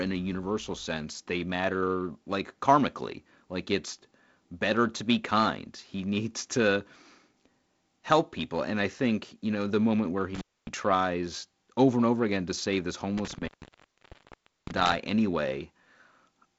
in a universal sense they matter like karmically like it's better to be kind he needs to help people and i think you know the moment where he tries over and over again to save this homeless anyway